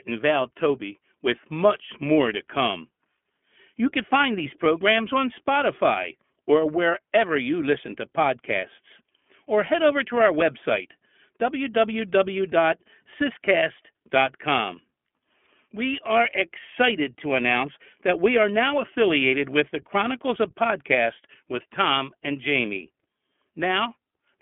in Val Toby, with much more to come. You can find these programs on Spotify or wherever you listen to podcasts, or head over to our website, www.syscast.com. We are excited to announce that we are now affiliated with the Chronicles of Podcast with Tom and Jamie. Now,